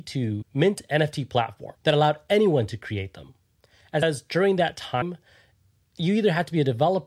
to mint NFT platform that allowed anyone to create them. As says, during that time, you either had to be a developer